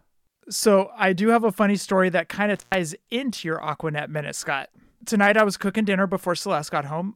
So I do have a funny story that kind of ties into your Aquanet Minute, Scott. Tonight I was cooking dinner before Celeste got home,